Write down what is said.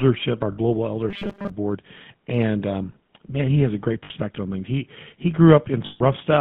eldership, our global eldership, our board, and um, man, he has a great perspective on things. He he grew up in some rough stuff,